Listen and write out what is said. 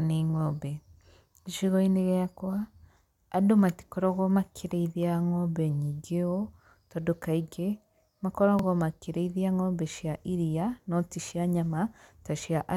nĩ ng'ombe. Gicigo-inĩ gĩakwa andũ matikoragwo makĩrĩithia ng'ombe nyingĩ ũũ, tondũ kaingĩ, makoragwo makĩrĩithia ng'ombe cia iriia no ti cia nyama ta cia